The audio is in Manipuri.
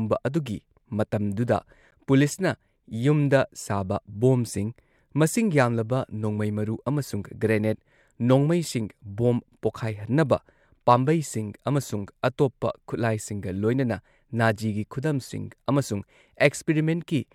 ꯍꯨꯝꯕ ꯑꯗꯨꯒꯤ ꯃꯇꯝꯗꯨꯗ ꯄꯨꯂꯤꯁꯅ ꯌꯨꯝꯗ ꯁꯥꯕ ꯕꯣꯝꯕꯁꯤꯡ, ꯃꯁꯤꯡ ꯌꯥꯝꯂꯕ ꯅꯣꯡꯃꯩ ꯃꯔꯨ ꯑꯃꯁꯨꯡ ꯒꯔꯦꯅꯦꯗ, ꯅꯣꯡꯃꯩꯁꯤꯡ, ꯕꯣꯝꯕ ꯄꯣꯈꯥꯏꯍꯟꯅꯕ ꯄꯥꯝꯕꯩꯁꯤꯡ ꯑꯃꯁꯨꯡ ꯑꯇꯣꯞꯄ ꯈꯨꯠꯂꯥꯏꯁꯤꯡꯒ ꯂꯣꯏꯅꯅ ꯅꯥꯓꯤꯒꯤ ꯈꯨꯗꯝꯁꯤꯡ ꯑꯃꯁꯨꯡ ꯑꯦꯛꯁꯄꯤꯔꯤꯃꯦꯟꯠꯀꯤ